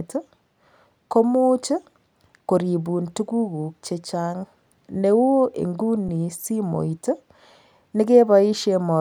komuch koribun tuguk chechang Neu nguni simoit koit kebaishen